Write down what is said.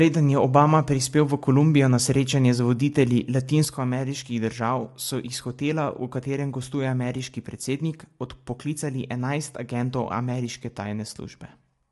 preden je Obama prispel v Kolumbijo na srečanje z voditelji latinskoameriških držav, so iz hotela, v katerem gostuje ameriški predsednik, odpoklicali enajst agentov ameriške tajne službe.